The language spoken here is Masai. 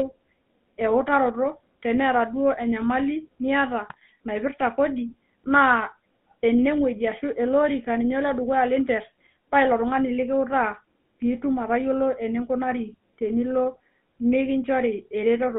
eutaroto , teneta duo enyamali niata naipirta kodi ,naa enewueji ashu eleorika ninye oledukuya linter , paa ilotungani likiutaa pitum anoto eninkunari tenilo minkinchori ereteto